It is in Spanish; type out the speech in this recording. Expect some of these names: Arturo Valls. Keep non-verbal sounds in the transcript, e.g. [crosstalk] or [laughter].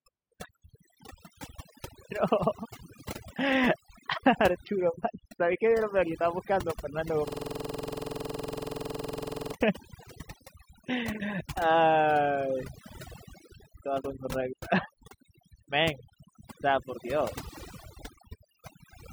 No, [laughs] Arturo Valls. ¿Sabes qué de lo peor? Yo estaba buscando Fernando Ay, todas son correctas. [laughs] Men, o sea, por Dios.